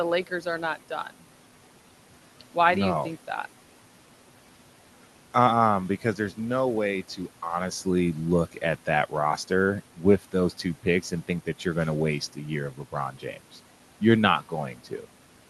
Lakers are not done. Why do no. you think that? Uh, um, because there's no way to honestly look at that roster with those two picks and think that you're going to waste a year of LeBron James. You're not going to